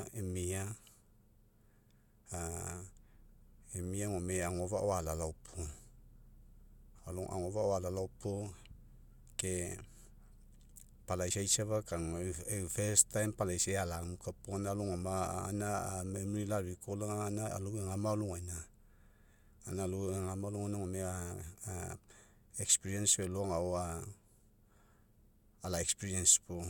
emeia emia gome agofa'a ao alalao pugu. Agofa'a ao alalao puo ke palaisai safa lau e'u first time palaisai alaguka puo gaina alogama memory gaina memory la recall aga gaina alou egama alogaina, gaina alou egama alogaina gome experience felo agao ala experience puo